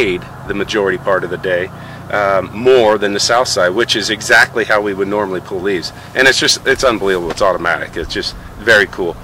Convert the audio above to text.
the majority part of the day um, more than the south side, which is exactly how we would normally pull leaves. And it's just, it's unbelievable. It's automatic. It's just very cool.